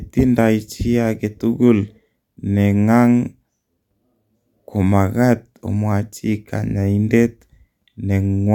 tindai chi age tugul nengang komakat omwachi kanyaindet nengwanget